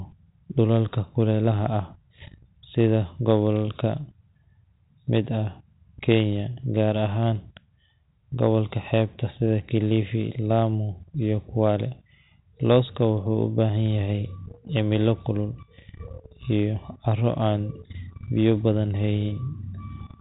dhulalka kulaylaha sida gobollo ka mid ah Kenya, gaar ahaan gobolka xeebta sida Kilifi, Lamu iyo Kwale. Looska wuxuu u baahan yahay cimilo kulul iyo carro aan biyo badan haynin,